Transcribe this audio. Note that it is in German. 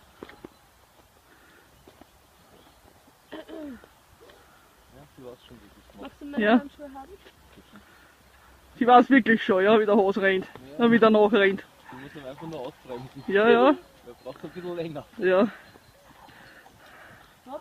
Ja, die war es schon wirklich schmal. Magst du meine ja. Handschuhe haben? Die war wirklich schon, ja, wie der Hose rennt. Ja. Wie der nachrennt. Du musst ihn einfach nur ausbremsen. Ja, ja. Er braucht ein bisschen länger. Ja.